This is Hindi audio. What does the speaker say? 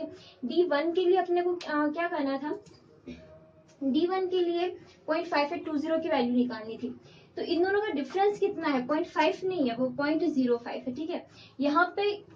है डी वन के लिए अपने को आ, क्या करना था डी वन के लिए point five eight two zero की वैल्यू निकालनी थी तो इन दोनों का डिफरेंस कितना है पॉइंट फाइव नहीं है वो पॉइंट जीरो फाइव है ठीक है यहाँ पे